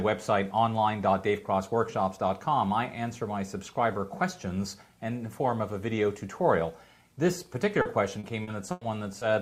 website, online.davecrossworkshops.com, I answer my subscriber questions in the form of a video tutorial. This particular question came in that someone that said,